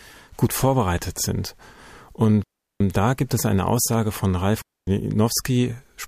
gut vorbereitet sind. Und ähm, da gibt es eine Aussage von Ralf Kalinowski,